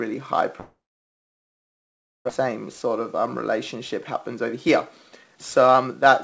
really high pressure. same sort of um, relationship happens over here. So um, that's